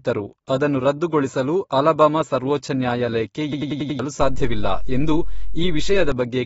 ಅದನ್ನು ರದ್ದುಗೊಳಿಸಲು ಅಲಬಾಮಾ ಸರ್ವೋಚ್ಛ ನ್ಯಾಯಾಲಯಕ್ಕೆ ಮಾಡಲು ಸಾಧ್ಯವಿಲ್ಲ, ಎಂದು ಈ ವಿಷಯದ ಬಗ್ಗೆ